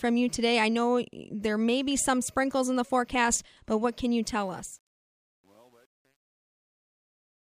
from you today. I know there may be some sprinkles in the forecast, but what can you tell us? Well, that chance of rain is going to build